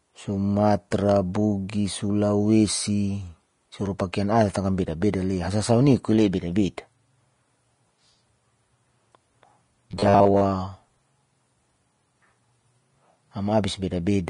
Sumatra, bugis, sulawesi, suru pakian adat kan bede beda le, hasa sau niku le beda beda. Jawa, am abis beda beda.